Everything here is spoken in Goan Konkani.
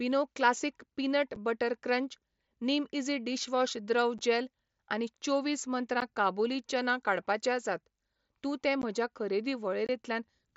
Alpino classic peanut butter crunch, निमईझी डिशवॉश द्रव जॅल आनी चोवीस मंत्रा काबुली चना काडपाचे आसात, तूं ते म्हज्या खरेदी वळेरेंतल्यान